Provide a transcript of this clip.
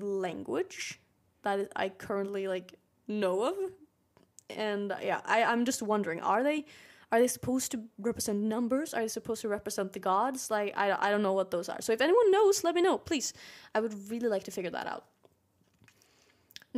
language that I currently like know of and uh, yeah I I'm just wondering are they are they supposed to represent numbers are they supposed to represent the gods like I, I don't know what those are so if anyone knows let me know please i would really like to figure that out